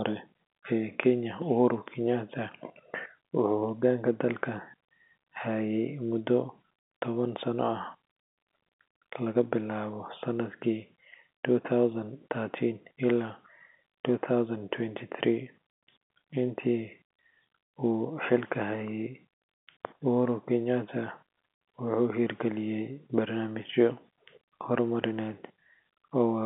hore ee Kenya Uhuru Kenyatta wuxuu hoggaanka dalka hayey muddo toban sano ah laga bilaabo sanadkii two thousand thirteen ilaa two thousand twenty three. Intii uu xilka hayey, Uhuru Kenyatta wuxuu hirgeliyey barnaamijyo horumarineed oo